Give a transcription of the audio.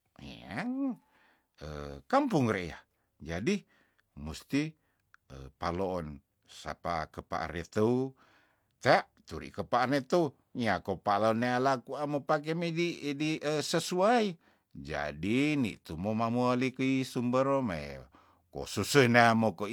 eyang kampung reeyah jadi musti e paloon sapa kepaar reteu tea turi kepaan ne teu nyako palonea laku amo pake medi idi esesuai jadi nitu momamoali kei sumber rom mei kosusei neamo